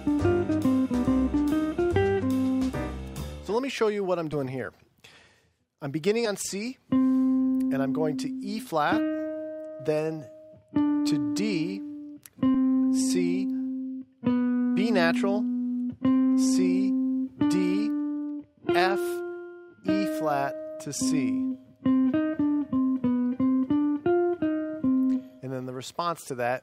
let me show you what I'm doing here. I'm beginning on C, and I'm going to E flat, then to D, C, B natural, C, D, F, E flat to C. And then the response to that,